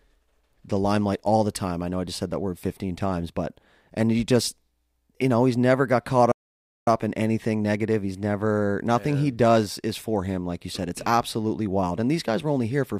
the limelight all the time. I know I just said that word fifteen times, but and he just you know, he's never got caught up in anything negative. He's never nothing yeah. he does is for him, like you said. It's absolutely wild. And these guys were only here for a